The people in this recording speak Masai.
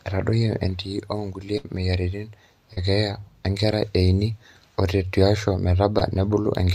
eitadoiyio entii oonkulie mweyiaritin okeeya enkera eini ote tuaisho metaba nebulu